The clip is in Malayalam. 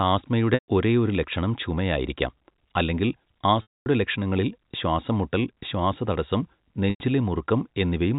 ആസ്ത്മയുടെ ഒരേയൊരു ലക്ഷണം ചുമയായിരിക്കാം, അല്ലെങ്കിൽ ആസ്ത്മയുടെ ലക്ഷണങ്ങളിൽ ശ്വാസംമുട്ടൽ, ശ്വാസതടസ്സം, നെഞ്ചിലെ മുറുക്കം എന്നിവയും